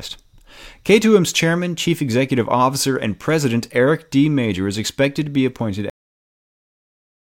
K2M's chairman, chief executive officer, and president, Eric D. Major, is expected to be appointed